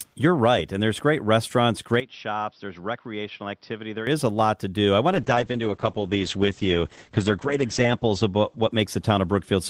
You're right. And there's great restaurants, great shops, there's recreational activity. There is a lot to do. I want to dive into a couple of these with you because they're great examples of what, makes the town of Brookfield